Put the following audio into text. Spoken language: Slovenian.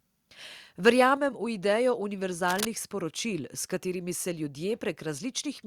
Verjamem v idejo univerzalnih sporočil, s katerimi se ljudje prek različnih